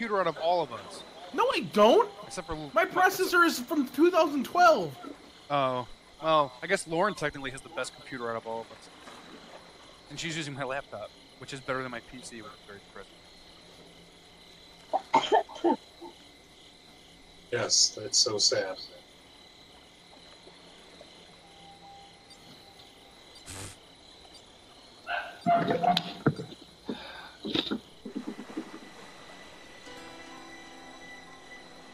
out of all of us. No, I don't. Except for my processor is from 2012. Oh, well, I guess Lauren technically has the best computer out of all of us, and she's using my laptop, which is better than my PC, which is very present. yes, that's so sad.